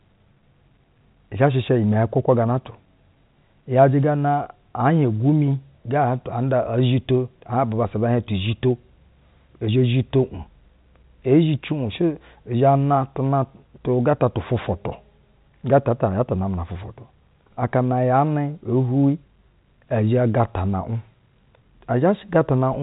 I zha shɛ sha iyimɛnyɛ kwakwa gana ata o. I’yajɛ gana ɛɛ hieŋ gwumi ga aa nda oo zhito, ɛɛ hieŋ bubassa bɛɛ hieŋ ti zhito. ɛ zhɛ zhito uŋ, ee zhici uŋ, shɛ uzhɛ na, tuna tu gata tu ufwufwutwu, gata, ta, ya ta namɛ na fwufwutu. Akana ya nɛ, oo hwuwi, ɛ zhɛ gatana uŋ. A zha shɛ gatana uŋ